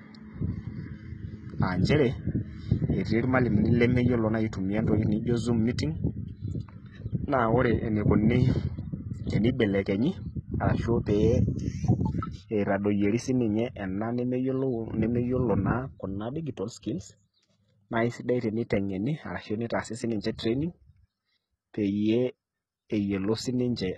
aanchere etii ilmalimuni lemeyiolo naa aitumia entoki nijo zoom meeting naa ore eneikuni teneibelekenyi arashu pee eitadoyori sininye ena nemeyiolou, nemeyiolo naa kuna digital skills naaisidai teniteng'eni arashu neitaasi sininche training peyie eyiolou sininche